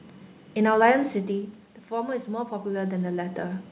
in our Lion City the former is more popular than the latter